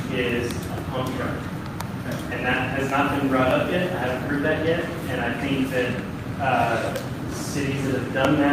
is a pump track. And that has not been brought up yet. I haven't heard that yet. And I think that uh, cities that have done that